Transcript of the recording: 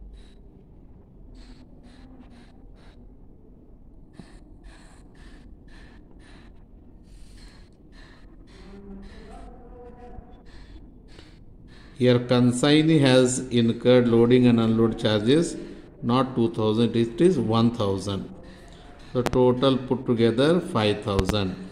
Your consignee has incurred loading and unload charges not 2000 it is 1000 so total put together 5000